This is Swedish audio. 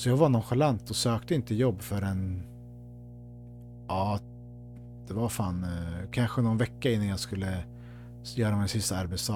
så jag var nonchalant och sökte inte jobb förrän, ja, det var fan, eh, kanske någon vecka innan jag skulle göra min sista arbetsdag